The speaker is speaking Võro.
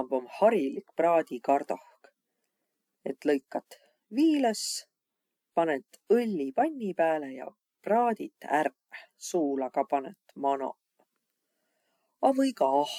om harilik praadikardohk. Et lõikat viiles, panõt õlli panni pääle ja praadit ärq, suula ka panõt manoq. A või ka